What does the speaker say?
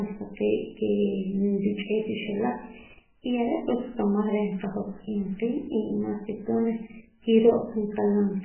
ke rich'eet rixelek y are' pues nkamaj reh nqajosq'iim qiib' y mas ke todo reh kiro'ka nqilam